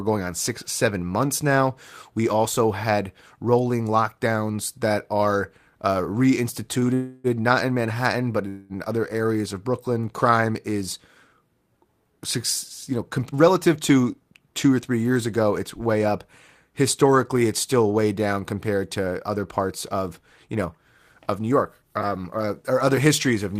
going on six seven months now. We also had rolling lockdowns that are uh, reinstituted, not in Manhattan but in other areas of Brooklyn. Crime is six you know com- relative to two or three years ago. It's way up historically it's still way down compared to other parts of you know of New York um, or, or, other histories of New